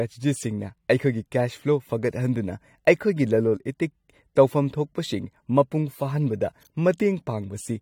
ꯁ꯭ꯇ꯭ꯔꯦꯇꯦꯖꯤꯁꯤꯡꯅ ꯑꯩꯈꯣꯏꯒꯤ cash flow ꯐꯒꯠꯍꯟꯗꯨꯅ ꯑꯩꯈꯣꯏꯒꯤ ꯂꯂꯣꯜ ꯏꯇꯤꯛ ꯇꯧꯐꯝ ꯊꯣꯛꯄꯁꯤꯡ ꯃꯄꯨꯡ ꯐꯥꯍꯟꯕꯗ ꯃꯇꯦꯡ ꯄꯥꯡꯕꯁꯤ